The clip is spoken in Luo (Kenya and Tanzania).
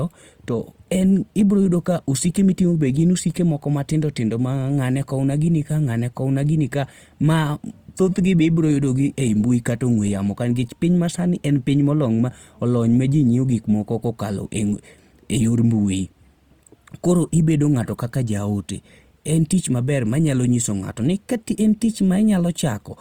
To en ibiro yudo ka osike ma iting'o be gin osike moko matindo tindo ma ng'ane kowna gini ka, ng'ane kowna gini ka, ma thothgi be ibiro yudo gi e mbui kata ong'we yamo nikech piny masani en piny molony ma ji ng'iewo gik moko kokalo e yor mbui. Koro ibedo ng'ato kaka jaote. En tich maber manyalo nyiso ng'ato ni ka en tich ma inyalo chako,